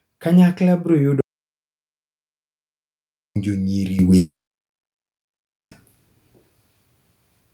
Kanyakla biro yudo puonjo nyiri weche